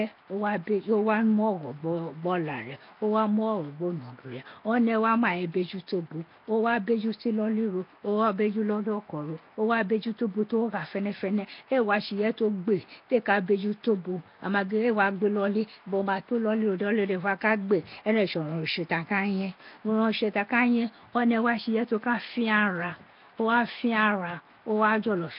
o mu ogho gbe obru owa mu ogbo gbo no hien, one wa main beju to bo, o wa beju to ilol ro o wa beju loli oko ro, o wa befuto nbo to gha fene fene éè wa tsi ireye to gbe, te ka befuto bo, ama gin do a gbi lolu, wo ma to iloli ro di iloli ro ka ka gbe eren èé tse oronron utse ti u ka yen, noron utsa ti a ku yen one wa tse waye ti o ka fiara, o wa fiara, o wa jols